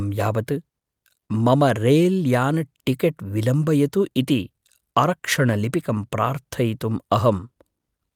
यावत् मम रैल्यानटिकेट् विलम्बयतु इति आरक्षणलिपिकं प्रार्थयितुं अहं